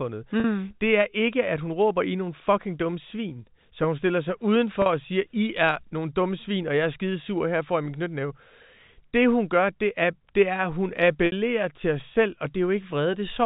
Mm. Det er ikke, at hun råber i nogle fucking dumme svin. Så hun stiller sig udenfor og siger, I er nogle dumme svin, og jeg er skide sur, her for jeg min knytnæve det hun gør, det er, det er, at hun appellerer til os selv, og det er jo ikke vrede, det er sorg.